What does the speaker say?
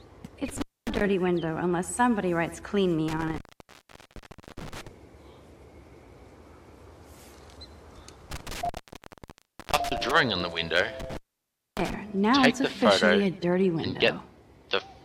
It's dirty window unless somebody writes clean me drawing on the window, there, now it's officially a dirty window. And get the